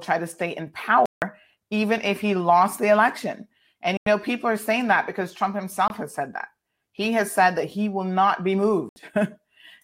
try to stay in power even if he lost the election. And know, people are saying that because Trump himself has said that. He has said that he will not be moved.